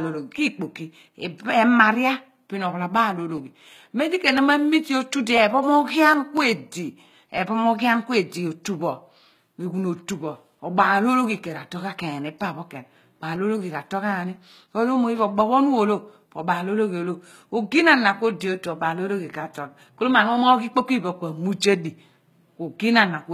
obaldloghi ki kiikpoki amaariah mem di kheem na ma mi teh otu di ephomoghion ku edi ephomoghian ku edi otu pho eghun otu pho abalolughi ra tol ghan kheen ni pa pho kheen obalologhi ra tol ghaani erumulo obophonn olo po obalelghi olo ogina ana ku odi otu obalologhi ka tol khala ma na umohg ikpoki phi phen ku muyedi ku ogina ana ku